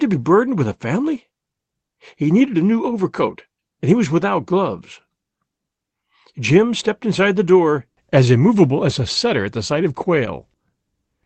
to be burdened with a family? He needed a new overcoat, and he was without gloves. Jim stepped inside the door, as immovable as a setter at the sight of quail.